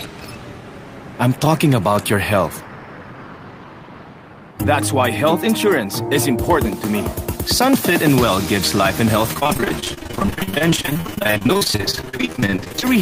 I'm talking about your health. That's why health insurance is important to me. SunFit and Well gives life and health coverage from prevention, diagnosis, treatment to